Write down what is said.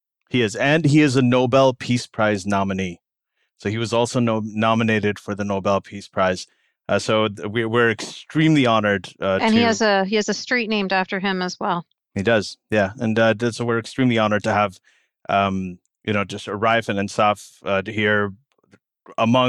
He is, and he is a Nobel Peace Prize nominee. So he was also no- nominated for the Nobel Peace Prize. Uh, so we, we're extremely honored. Uh, and to, he has a he has a street named after him as well. He does, yeah. And uh, so we're extremely honored to have, um, you know, just arrive and Ensaf uh, to here among